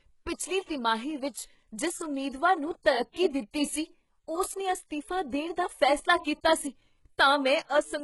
ਪਿਛਲੀ ਤਿਮਾਹੀ ਵਿੱਚ ਜਿਸ ਉਮੀਦਵਾਰ ਨੂੰ ਤਰੱਕੀ ਦਿੱਤੀ ਸੀ, ਉਸ ਨੇ ਅਸਤੀਫਾ ਦੇਣ ਦਾ ਫੈਸਲਾ ਕੀਤਾ ਸੀ ਤਾਂ ਮੈਂ